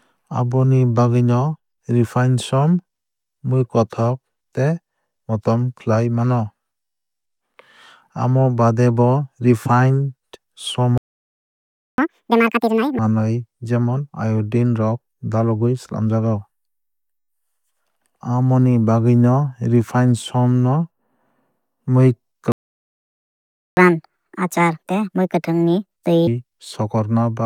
Aboni bagwui no refined som mui kothok tei mottom khlai mano. Amo baade bo refined som o bemar katirwnai manwui jemon iodine rok dalogwui swlamjago. Amoni bagwui no refined som no muikwran achaar tei mui kwthwng ni twui sokorna